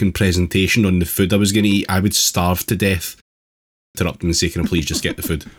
presentation on the food I was going to eat, I would starve to death interrupt them and say, "Can I please just get the food?"